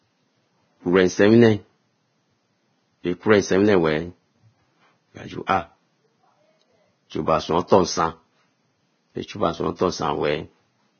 kure sewine a kure sewine weeh, ba chu are, chuba swan otor nsan, e chuba swan otor nsan weeh,